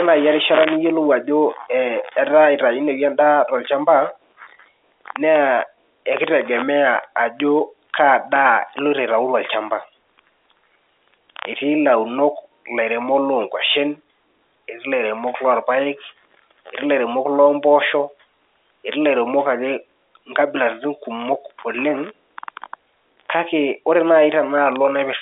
nai erishata niyolo ajo etaa itaunoi endaa tolchamba naa ekitegemea ajo kaadaa iloito aitau tolchamba etii lairemok lonkwashen etii lairemok lorpaek etii lairemok nkabilaitin kumol oleng kake ore enaalo naipirta